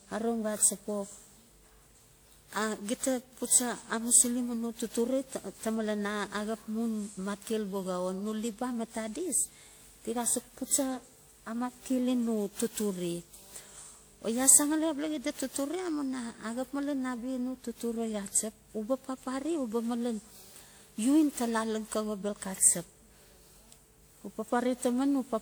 arom xacep o gita pucha amusili mu no totore ta malan axap mun matkel buxa o no liba ma tadis di xa suk pucha a matkeli no totore. O ya san ngali abala xide totore amuina axap maken abia no totore xacep uba papare uba malen u in tala lan xa xobel xacep, u papare taman u